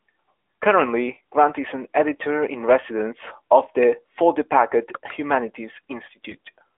Currently, Grant is an Editor-in-Residence of the for the Packard Humanities Institute.